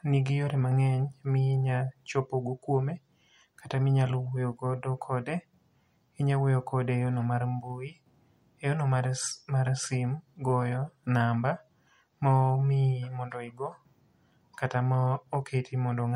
nigi yore mangény minya chopo go kuome, kata minyalo wuoyo godo kode. Inya wuoyo kode e yo no mar mbui, e yo no mar simu, goyo namba, momii mondo igo, kata ma oketi mondo